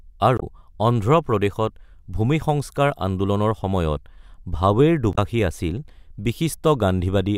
আৰু অন্ধ্ৰপ্ৰদেশত ভূমি সংস্কাৰ আন্দোলনৰ সময়ত ভাৱেৰ দোভাষী আছিল বিশিষ্ট গান্ধীবাদী